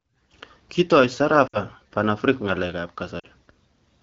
Kitoi Sarova Panafric ngalek ab kasari.